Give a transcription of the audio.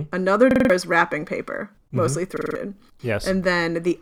Another drawer is wrapping paper, mm-hmm. mostly mm-hmm. thrifted. Yes. And then the